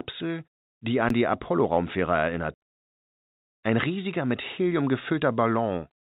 Kapsel, die an die Apollo-Raumfähre erinnert. Ein riesiger mit Helium gefüllter Ballon